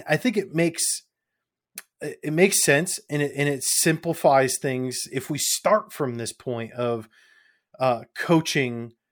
I think it makes it makes sense and it and it simplifies things if we start from this point of uh, coaching